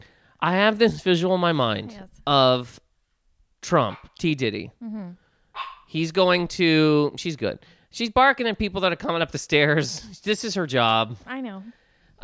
I have this visual in my mind yes. of Trump, T Diddy. Mm-hmm He's going to. She's good. She's barking at people that are coming up the stairs. This is her job. I know.